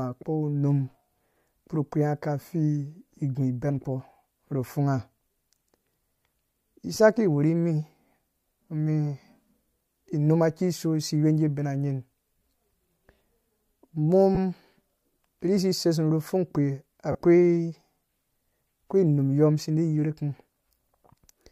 kpo num kpukpi ngha fi gu ben kpo ru fungha ki saki wurimi inuma kishoo si wege bina nying mum ri sises ru fungkpi akwai num yɔɔ side yirkum